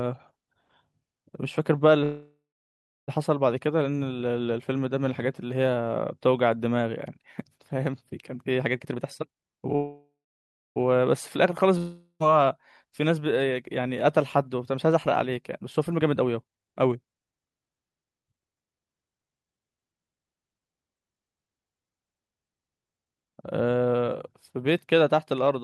فاكر بقى اللي حصل بعد كده لأن ال- ال- الفيلم ده من الحاجات اللي هي بتوجع الدماغ يعني فاهم في كان في حاجات كتير بتحصل وبس في الآخر خالص هو في ناس ب... يعني قتل حد وبتاع مش عايز أحرق عليك يعني بس هو فيلم جامد أوي أهو أوي أه في بيت كده تحت الأرض